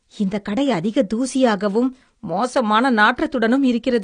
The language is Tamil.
இந்தக் கடை அதிக தூசியாகவும், மோசமான நாற்றத்துடனும் இருக்கிறது.